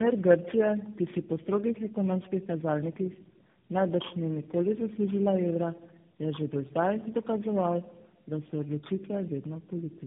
Grčije, ki si po strogih ekonomskih kazalnikih najbrž ni nikoli zaslužila evra, je že do zdaj dokazoval, da so odločitve vedno politične.